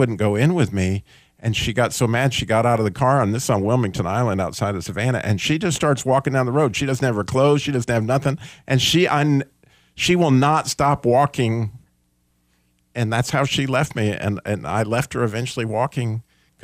wouldn't go in with me, and she got so mad she got out of the car on this on Wilmington Island outside of Savannah and she just starts walking down the road. She doesn't have her clothes, she doesn't have nothing, and she I she will not stop walking. And that's how she left me. And, and I left her eventually walking